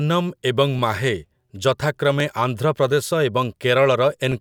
ୟାନମ୍ ଏବଂ ମାହେ ଯଥାକ୍ରମେ ଆନ୍ଧ୍ରପ୍ରଦେଶ ଏବଂ କେରଳର